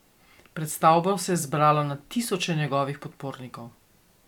Pred stavbo se je zbralo na tisoče njegovih podpornikov.